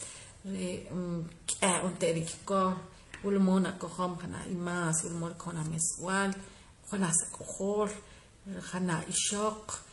re'em k'eh onteera nkikoj wulmood nakajom janaj imaas wulmood rikojom janaj meesb'al janaj sa k'ojool janaj ixoq